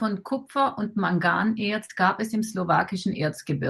von Kupfer- und Manganerz gab es im Slowakischen Erzgebirge.